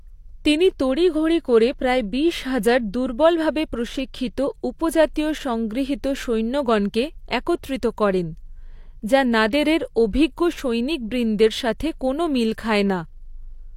তিনি তড়িঘড়ি করে প্রায় বিশ হাজার দুর্বলভাবে প্রশিক্ষিত উপজাতীয় সংগৃহীত সৈন্যগণকে একত্রিত করেন, যা নাদেরের অভিজ্ঞ সৈনিকবৃন্দের সাথে কোনও মিল খায় না।